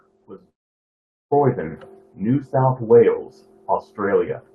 was Croydon, New South Wales, Australia.